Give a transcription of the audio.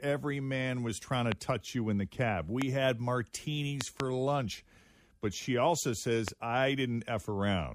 Every man was trying to touch you in the cab. We had martinis for lunch. But she also says, I didn't F around,